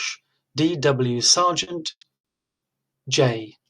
D. W. Sargent, J.